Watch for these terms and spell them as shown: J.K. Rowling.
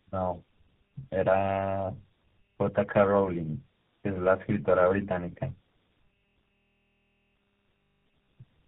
no, era J.K. Rowling, que es la escritora británica.